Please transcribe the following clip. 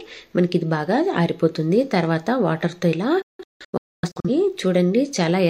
మనకి ఇది బాగా ఆరిపోతుంది తర్వాత వాటర్తో ఇలా వాష్ చేసుకుని చూడండి చాలా